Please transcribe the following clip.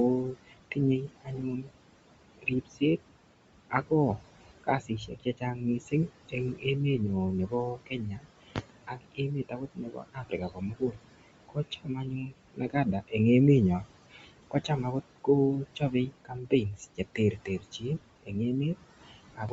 tinyei anyun ripset ako kasishek chechang mising anyun mising eng emetnyo nebo Kenya ak emet akot nebo African komugul kocham anyun NACADA eng emetnyo kocham akot kochopei campaign cheterterchin eng emet